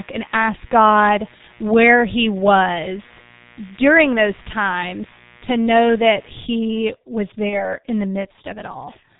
and ask god where he was during those times to know that he was there in the midst of it all